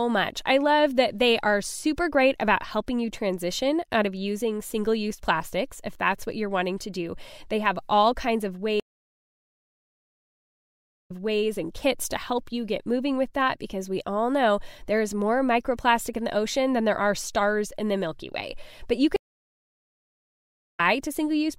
much. I love that they are super great about helping you transition out of using single use plastics if that's what you're wanting to do. They have all kinds of ways and kits to help you get moving with that because we all know there is more microplastic in the ocean than there are stars in the Milky Way. But you can goodbye to single use